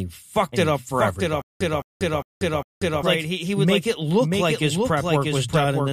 and he fucked it up for everybody. like make it look like his prep work was done and then